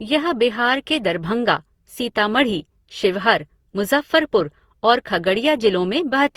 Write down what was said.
यह बिहार के दरभंगा, सीतामढ़ी, शिवहर, मुज़फ़्फ़रपुर और खगड़िया जिलों में बहती